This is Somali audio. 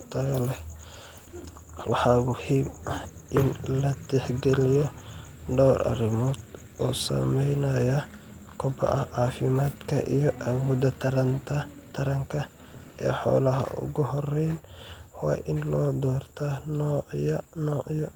tayo leh, waxaa muhiim ah in la tixgeliyo dhowr arrimood oo saameynaya kobaca, caafimaadka iyo awoodda taranka ee xoolaha. Ugu horreyn, waa in la doortaa noocyo